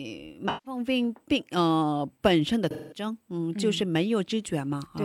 麻病病呃本身的征，嗯，就是没有知觉嘛。对